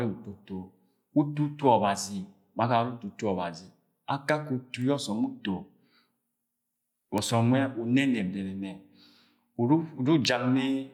uto utu ọbazi, akake utu yẹ ọsọm uto ọsọm nre unenep dẹnẹnẹdẹnẹnẹ uru ujak ni